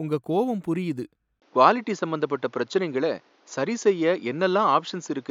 உங்க கோவம் புரியுது, குவாலிடி சம்பந்தப்பட்ட பிரச்சனைங்களை சரிசெய்ய என்னல்லாம் ஆப்ஷன்ஸ்